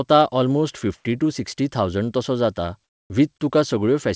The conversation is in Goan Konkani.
पावता almost fifty to sixty thousand तसो जाता, विथ तुका सगळ्यो